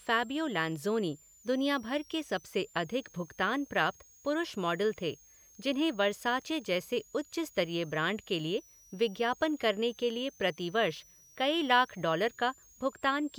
Fabio Lanzoni दुनिया भर के सबसे अधिक भुगतान प्राप्त पुरुष मॉडल थे जिन्हें वर्साचे जैसे उच्च स्तरीय ब्रांड के लिए विज्ञापन करने के लिए प्रति वर्ष कई लाख डॉलर का भुगतान